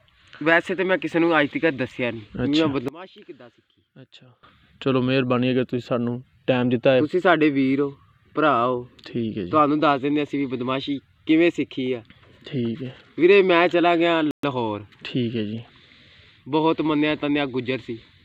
ਵੈਸੇ ਤੇ ਮੈਂ ਕਿਸੇ ਨੂੰ ਅੱਜ ਤੱਕ ਦੱਸਿਆ ਨਹੀਂ ਮੈਂ ਬਦਮਾਸ਼ੀ ਕਿੱਦਾਂ ਸਿੱਖੀ ਅੱਛਾ ਚਲੋ ਮਿਹਰਬਾਨੀ ਅਗਰ ਤੁਸੀਂ ਸਾਨੂੰ ਟਾਈਮ ਦਿੱਤਾ ਹੈ ਤੁਸੀਂ ਸਾਡੇ ਵੀਰ ਹੋ ਭਰਾ ਹੋ ਠੀਕ ਹੈ ਜੀ ਤੁਹਾਨੂੰ ਦੱਸ ਦਿੰਦੇ ਅਸੀਂ ਵੀ ਬਦਮਾਸ਼ੀ ਕਿਵੇਂ ਸਿੱਖੀ ਆ ਠੀਕ ਹੈ ਵੀਰੇ ਮੈਂ ਚਲਾ ਗਿਆ ਲਾਹੌਰ ਠੀਕ ਹੈ ਜੀ ਬਹੁਤ ਮੰਨਿਆ ਤੰਨਿਆ ਗੁੱਜਰ ਸੀ